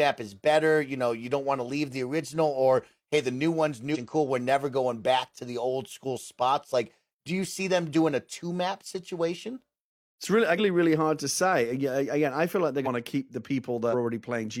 map is better? You know, you don't want to leave the original, or hey, the new one's new, and cool. We're never going back to the old school spots. Like, do you see them doing a two map situation? It's really again, really really hard to say. Again, I feel like they're want to keep the people that already playing